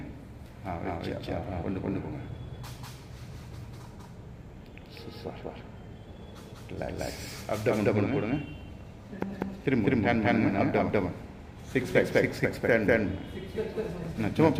ஆ வச்சு ஆ கொண்டு போங்க சூப்பர் ரிலாக்ஸ் அப்டமன் போடுங்க திரும்புங்க டேன் பண்ணுங்கள் abdomen six pack six pack tan பண்ணுங்கள் நான்